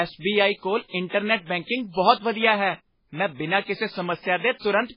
S. B. I. ਕੋਲ internet banking ਬਹੁਤ ਵਧੀਆ ਹੈ। ਮੈਂ ਬਿਨਾਂ ਕਿਸੇ ਸਮੱਸਿਆ ਦੇ ਤੁਰੰਤ